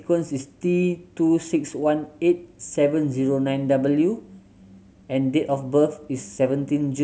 sequence is T two six one eight seven zero nine W and date of birth is seventeen June